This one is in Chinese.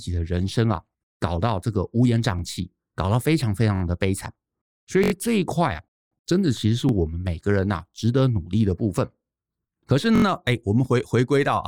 己的人生啊搞到这个乌烟瘴气，搞到非常非常的悲惨。所以这一块啊，真的其实是我们每个人呐值得努力的部分。可是呢，哎，我们回回归到